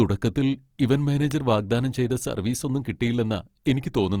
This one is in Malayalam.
തുടക്കത്തിൽ ഇവന്റ് മാനേജർ വാഗ്ദാനം ചെയ്ത സർവീസ് ഒന്നും കിട്ടിയില്ലെന്നാ എനിക്ക് തോന്നുന്നേ.